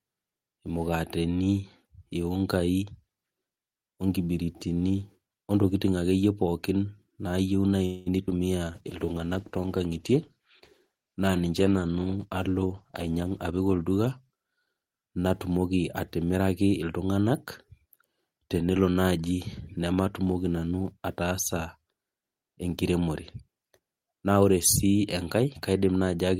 imukateni ii ngai inkibiritini wontokitin akeyie pooki, nayieu naaji nitumiya iltung'anak too inkang'itie naa niche nanu ainyangu apik olduka, natumoki atimiraki iltung'anak tenelo naaji nematumoki nanu ataasa enkiremore, ore sii enkae edim naake